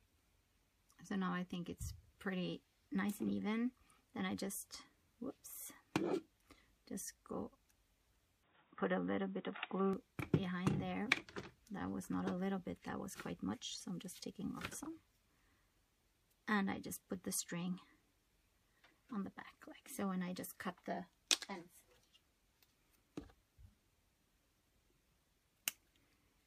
so now I think it's pretty nice and even. Then I just, whoops, just go put a little bit of glue behind there. That was not a little bit, that was quite much. So I'm just taking off some. And I just put the string on the back like so and I just cut the ends.